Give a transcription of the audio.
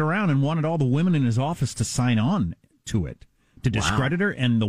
around and wanted all the women in his office to sign on to it to discredit wow. her, and the